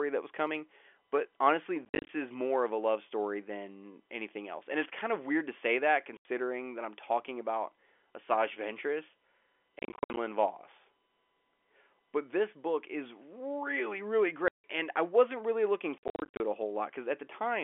that was coming, but honestly, this is more of a love story than anything else. And it's kind of weird to say that considering that I'm talking about Asajj Ventress and Quinlan Vos. But this book is really, really great. And I wasn't really looking forward to it a whole lot because at the time,